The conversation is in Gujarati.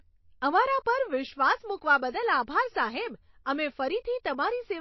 અમારા પર વિશ્વાસ મૂકવા બદલ આભાર, સાહેબ. અમે ફરીથી તમારી